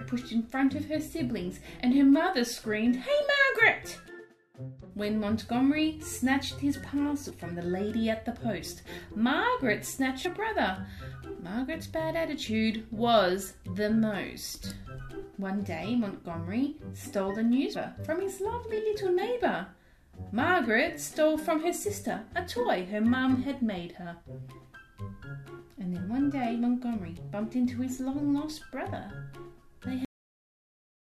pushed in front of her siblings and her mother screamed, Hey Margaret! When Montgomery snatched his parcel from the lady at the post, Margaret snatched her brother. Margaret's bad attitude was the most. One day, Montgomery stole the newspaper from his lovely little neighbour. Margaret stole from her sister a toy her mum had made her. And then one day, Montgomery bumped into his long lost brother. They had